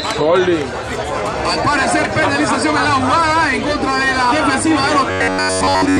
Holding. Al parecer penalización en la jugada en contra de la defensiva de los Titans. Holding